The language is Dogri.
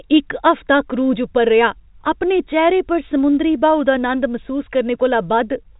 इक हफ्ता क्रूज उप्पर रेहा । अपने चेह्‌रे पर समुंदरी ब्हाऊ दा नंद मसूस करने कोला बद्ध